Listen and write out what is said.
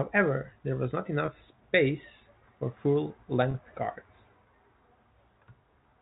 However, there was not enough space for full-length cards.